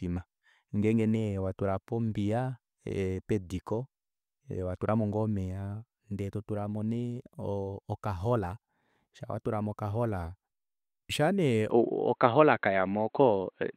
ngenge nee watulapo ombiya pediko watulamo ngoo omeva ndee totulamo nee okahola shaa nee okahola kayamo oko